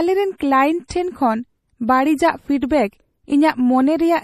ᱟᱞᱮᱨᱮᱱ ᱠᱞᱟᱭᱮᱱᱴ ᱴᱷᱮᱱ ᱠᱷᱚᱱ ᱵᱟᱹᱲᱤᱡᱟᱜ ᱯᱷᱤᱰᱵᱮᱠ ᱤᱧᱟᱹᱜ ᱢᱚᱱᱮ ᱨᱮᱭᱟᱜ